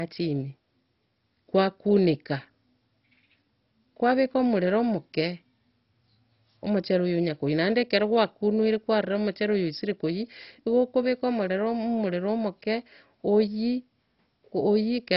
amache ime, kwakuneka, kwabeka omorero omoke omochere oiyo onya koiyia. Naende ekero kwakunoire kwarora omochere oiyo oisire koiyia, nigo okobeka omorero om- m- omorero omoke, oiyie, ekero